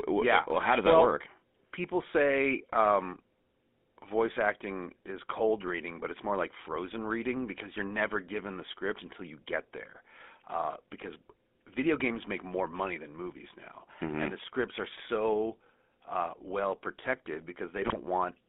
W- yeah. Well, how does that well, work? People say um, voice acting is cold reading, but it's more like frozen reading because you're never given the script until you get there. Uh, because video games make more money than movies now, mm-hmm. and the scripts are so. Uh, well protected because they don't want